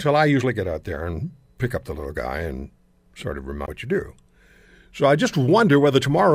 until I usually get out there and pick up the little guy and sort of remind what you do. So I just wonder whether tomorrow